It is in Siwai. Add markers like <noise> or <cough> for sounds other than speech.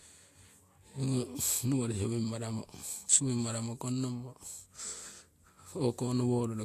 <noise> nowori swim maramo kongnommo <noise> okonoworo roki